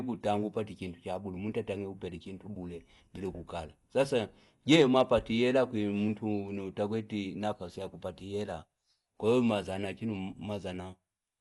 kutangu pati chintu chabulu. Muta tangu upeli chintu mbule. Mbile ukukala. Sasa ye mapati yela kwenye mtu utagweti nakasa ya kupati yela. Kwa hui mazana chino mazana